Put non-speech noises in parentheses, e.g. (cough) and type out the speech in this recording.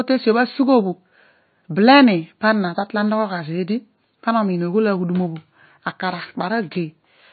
asugho bho belemi pa na. ta tol anogho gha zeedi. pa na omiin oghol (hesitation) aghudum obho ahaar akperagei.